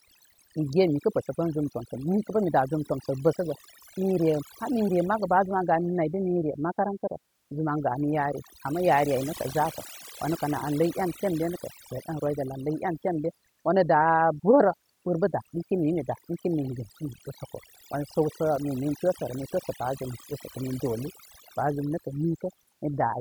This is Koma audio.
mige nun mikə bəsə bən zum tomsə nrukə bə mi da zum tomsə bəsəgə min re har min re bankə bə zum an gabe naybe min re makarantarə zum an gami yari ama yari ay nəkə zakə wanə kən an ləy en temle nəkə seɗan royde an ləy en timle wanə da bərə ur da ɓikini mibə mi da ɓikini min gəsu min usoko wan səwsə mi min təsurə min təsə ba zam usoko min dolu ba zum nəkə ninkə.